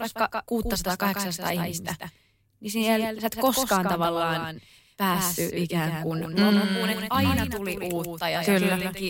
vaikka 600-800 ihmistä, niin siellä sä et koskaan tavallaan päässyt ikään kuin mm. loppuun. Mm. Että aina tuli uutta ja sitten jotenkin